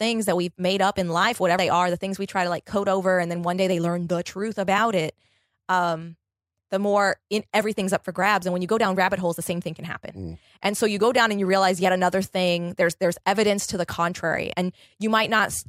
things that we've made up in life, whatever they are, the things we try to like code over, and then one day they learn the truth about it. Um, the more in, everything's up for grabs. And when you go down rabbit holes, the same thing can happen. Mm. And so you go down and you realize yet another thing. There's there's evidence to the contrary, and you might not